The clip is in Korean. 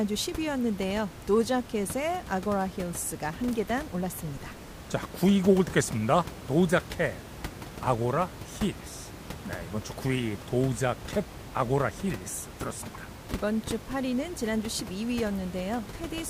10위였는데요. 도자켓의 아고라 힐스가 한 계단 올랐습니다. 자, 9위 곡을 듣겠습니다. 도자켓, 아고라 힐스. 네, 이번 주 9위 도자켓, 아고라 힐스 들었습니다. 이번 주 8위는 지난주 12위였는데요. 테디